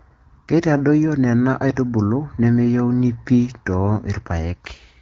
Keitadoyio Nena aitubulu nemeyieuni pii too irpaek.